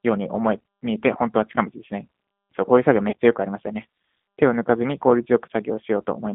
ように思え、見えて本当は近道ですね。そう、こういう作業めっちゃよくありましたね。手を抜かずに効率よく作業しようと思い